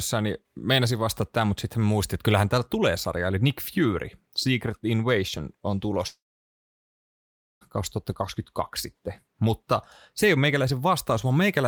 niin meinasin vastata tämän, mutta sitten muistin, että kyllähän täällä tulee sarja, eli Nick Fury, Secret Invasion on tulossa. 2022 sitten. Mutta se ei ole meikäläisen vastaus, vaan meikäläisen